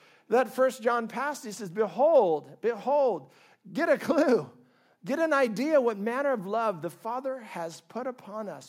that First John passage, he says, Behold, behold, get a clue, get an idea what manner of love the Father has put upon us,